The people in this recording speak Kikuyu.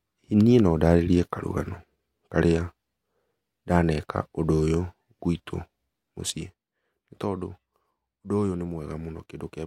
Niĩ no ndarĩrie karũgano karĩa ndaneka ũndũ ũyũ gũitũ mũciĩ, nĩ tondũ ũndũ ũyũ nĩ mwega mũno kĩndũ kĩa